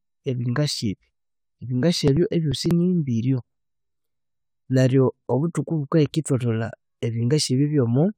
ebingasi. Ebingasi ebyo ebyosi nimbiryo. Neryo obuthuku bukahika ithwathwalha ebingasi ebyo